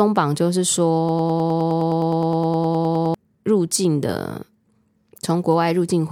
绑，就是说，入境的，从国外入境回